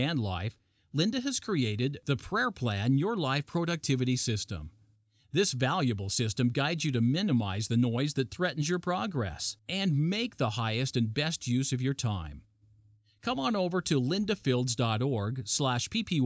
and life, Linda has created the Prayer Plan Your Life Productivity System. This valuable system guides you to minimize the noise that threatens your progress and make the highest and best use of your time. Come on over to lindafields.org slash